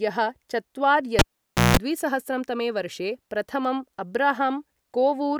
वर्यः चत्वार्यधिक द्विसहस्रं तमे वर्षे प्रथमम् अब्राहम् कोवूर्